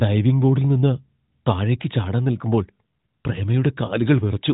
Diving ബോഡിൽ നിന്ന് താഴേക്ക് ചാടാൻ നിൽക്കുമ്പോൾ പ്രേമയുടെ കാലുകൾ വിറച്ചു.